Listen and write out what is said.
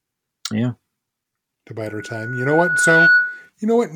Yeah. To bide our time. You know what? So, you know what?